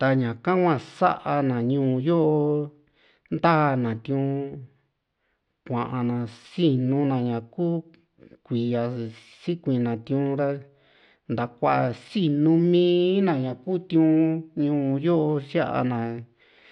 ta ñaka hua sa´a na ñuu yoo ntaa na tiu´n kuaana sinuu na ña ku kuíaa sikui na tiu´n ra nta kuaa sinu mii´na ña ku tiu´n ñuu yo sia´na